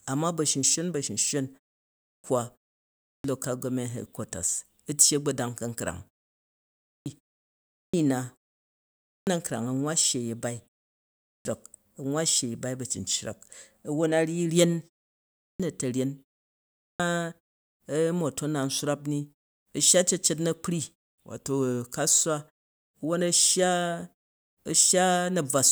amma, bashinshon. A̱zunkwa local governmen leadqueter, a̱ tyyi agbo dang kankrang, na, awwa sshyei a̱bai bashishank, wwon a̱ ryyi ryyei, na̱ta̱nyen motor nan swrang ni, a shanga acecet nakpri, wato ka̱suwa wwan ashya na̱bvwa